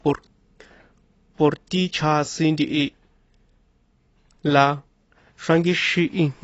por por ti chjasin ntihi la xrankíxin ijnko